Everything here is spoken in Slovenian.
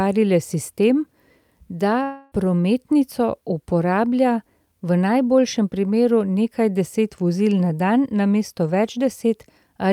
ustvarile sistem, da prometnico uporablja v najboljšem primeru nekaj deset vozil na dan namesto več deset